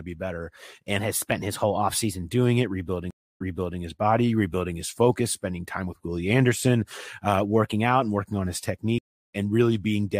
be better. And has spent his whole off season doing it, rebuilding his body, rebuilding his focus, spending time with Willie Anderson, uh, working out and working on his techniques and really being